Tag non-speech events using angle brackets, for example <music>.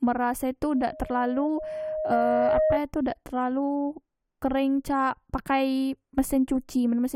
meras e tu dak terlalu e <hesitation> ape tu dak terlalu kereng cak pakai mesin cuci men mesin